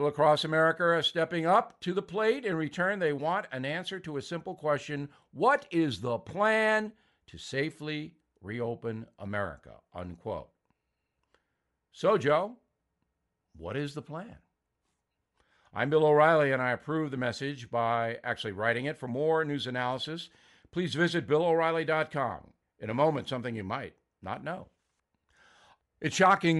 across America are stepping up to the plate. In return, they want an answer to a simple question What is the plan to safely reopen America? Unquote. So, Joe, what is the plan? I'm Bill O'Reilly, and I approve the message by actually writing it. For more news analysis, please visit BillO'Reilly.com. In a moment, something you might not know. It's shocking